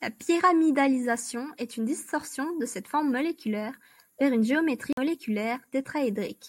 La pyramidalisation est une distorsion de cette forme moléculaire vers une géométrie moléculaire tétraédrique.